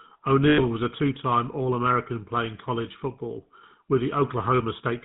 O'Neal was a two-time All-American playing college football with the Oklahoma State